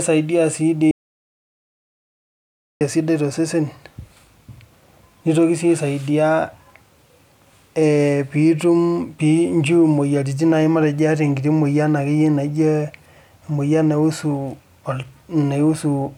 nesaidia siidii sidai tosesen nitoki sii asaidia piitum piinchu imoyiaritin naaji naaijio emoyian naisu